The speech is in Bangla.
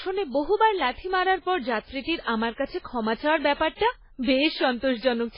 আসনে বহুবার লাথি মারার পর যাত্রীটির আমার কাছে ক্ষমা চাওয়ার ব্যাপারটা বেশ সন্তোষজনক